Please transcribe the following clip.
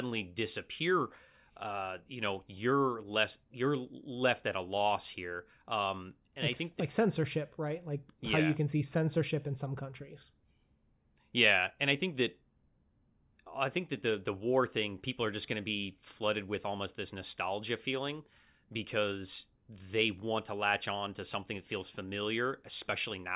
suddenly disappear. Uh, you know, you're less, you're left at a loss here. Um, and I think like censorship, right? Like yeah. how you can see censorship in some countries. Yeah, and I think that I think that the the war thing, people are just going to be flooded with almost this nostalgia feeling because they want to latch on to something that feels familiar, especially